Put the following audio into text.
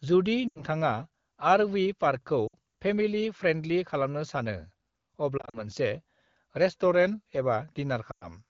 "जुदि नोंथांआ आर.वी. पार्कखौ फेमिलि फ्रेन्दलि खालामनो सानो, अब्ला मोनसे रेस्ट'रेन्ट एबा डिनार खालाम।"